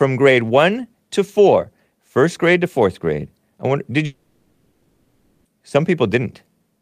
from grade 1 to 4, first grade to 4th grade. I wonder, did Some people didn't.